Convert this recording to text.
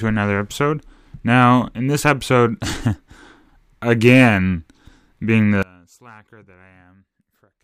to another episode. Now, in this episode, again, being the slacker that I am, frick,